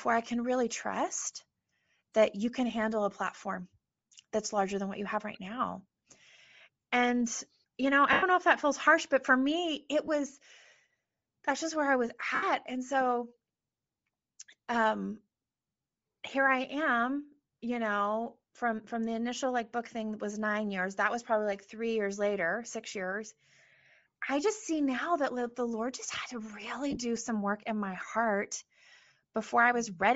I can really trust that you can handle a platform that's larger than what you have right now. And, you know, I don't know if that feels harsh, but for me, it was that's just where I was at. And so um here I am, you know, from from the initial like book thing that was 9 years, that was probably like 3 years later, 6 years I just see now that the Lord just had to really do some work in my heart before I was ready